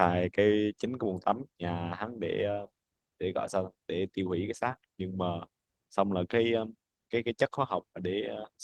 xài cái chính cái bồn tắm nhà hắn để ờ, để gọi sao ta? để tiêu hủy cái xác nhưng mà xong là cái ờ, cái cái chất hóa học mà để ờ,